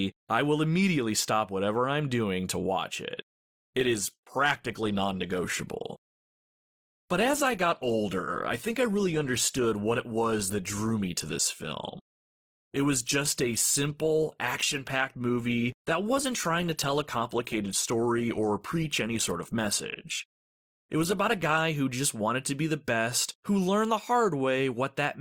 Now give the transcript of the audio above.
I will immediately stop whatever I'm doing to watch it. It is practically non negotiable. But as I got older, I think I really understood what it was that drew me to this film. It was just a simple, action packed movie that wasn't trying to tell a complicated story or preach any sort of message. It was about a guy who just wanted to be the best, who learned the hard way what that